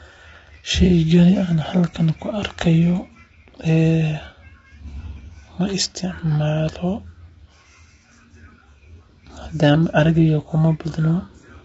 Sheygani aan halkan ku arkaa haayo ma isticmaalo hadana arageyga kuma badno